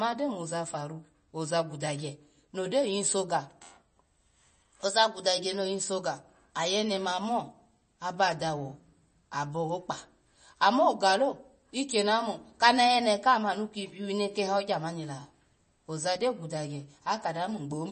gyo mo za paru oza guda gya, no do yiso ga, oza guda gya no yiso ga, ayene ma mo, aba dawo abo okpa. amo galo ikyeni ama kana yene kama anu pini wine kehe ogya mani la oza gyo gudagya akadanu mugbo